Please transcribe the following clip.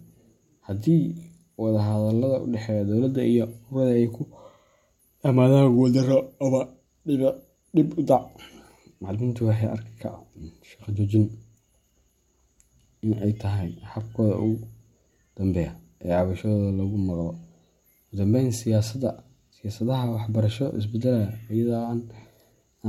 Haddii wada-hadallada u dhexeeya dowladda iyo ururrada ay ku dhammaadaan guuldarro ama dib-u-dhac, macallimiintu waxay arkaan shaqo-joojin in ay tahay habkooda ugu dambeeya ee cabashadooda lagu maqlo. Ugu dambeyn, siyaasadaha waxbarasho ee isbeddelaya iyada oo